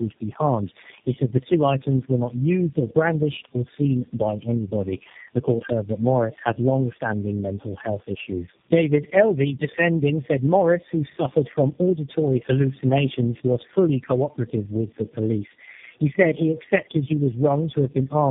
would be harmed. He said the two items were not used or brandished or seen by anybody. The court heard that Morris had long standing mental health issues. David Elvey, defending, said Morris, who suffered from auditory hallucinations, was fully cooperative with the police. He said he accepted he was wrong to have been armed